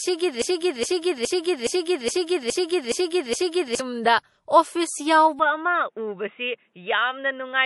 ꯃꯁꯤꯒꯤ ꯌꯨꯝꯗ ꯑꯣꯐꯤꯁ ꯌꯥꯎꯕ ꯑꯃ ꯎꯕꯁꯤ ꯌꯥꯝꯅ ꯅꯨꯡꯉꯥꯏꯕ